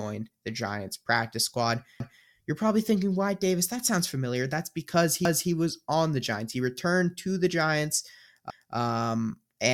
rejoined the Giants practice squad. You're probably thinking, why Davis? That sounds familiar. That's because he was on the Giants. He returned to the Giants, um,